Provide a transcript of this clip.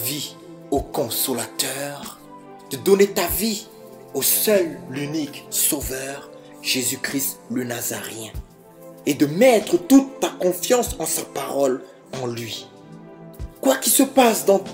vie au consolateur, de donner ta vie au seul, l'unique Sauveur, Jésus-Christ le Nazarien, et de mettre toute ta confiance en sa parole, en lui. Quoi qu'il se passe dans ta